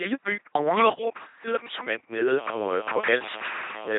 lille by Guderup, hedder den som end, nede på, øh, på Als. Øh,